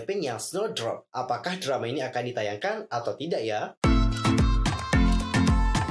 Blackpink yang Snowdrop, apakah drama ini akan ditayangkan atau tidak ya?